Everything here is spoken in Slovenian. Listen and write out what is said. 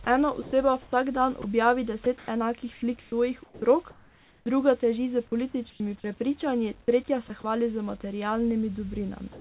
Ena oseba vsak dan objavi deset enakih slik svojih otrok, druga teži s političnimi prepričanji, tretja se hvali z materialnimi dobrinami.